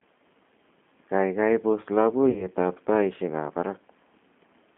gaigai pos loboiyet ab taishiek ab barak